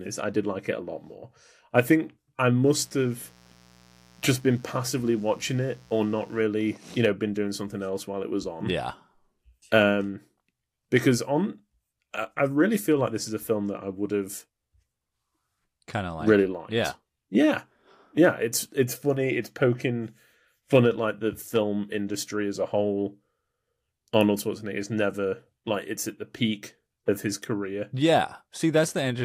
is. I did like it a lot more. I think I must have just been passively watching it or not really, you know, been doing something else while it was on. Yeah. Um, because on, I really feel like this is a film that I would have kind of like really liked. Yeah, yeah, yeah. It's it's funny. It's poking fun at like the film industry as a whole. Arnold Schwarzenegger is never like it's at the peak of his career. Yeah. See, that's the interesting